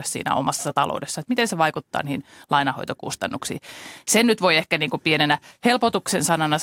siinä omassa taloudessa, että miten se vaikuttaa niihin lainahoitokustannuksiin. Sen nyt voi ehkä niin kuin pienenä helpotuksen sanana